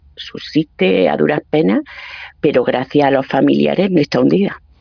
subsiste a duras penas, pero gracias a los familiares no está hundida.